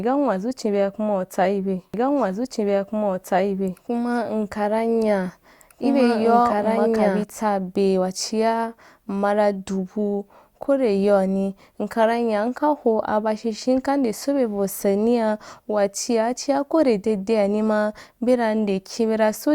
ga nwazu chin bea kuma utsayibe kuma nkara nya ibe yoa m mkabi tsabe wachia mma ra du bu ko nde yoani, nkai ra nya nka ho aba zhenzhem ka ndesə be vi saniya, wachia chia ko nde dedeni maa, bera nde kinbe na so